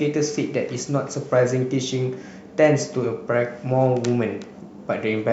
educators said that is not surprising teaching tends to more women but the